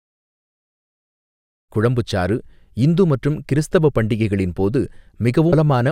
எனப்படும் ஒரு காய்கறிக் கலவைக் குழம்புச்சாறு இந்து மற்றும் கிறிஸ்தவ பண்டிகைகளின் போது மிகவும் பிரபலமான